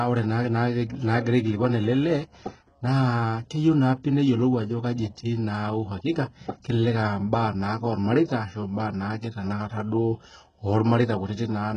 nagira aikilikwan ele leee naa keyieu neyiolou ajo kaji etii uhakika, kelelek aa mbaa naake oormateita mbaa ormaireta kutiti,